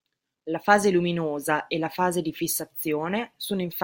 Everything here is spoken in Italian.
La fase luminosa e la fase di fissazione sono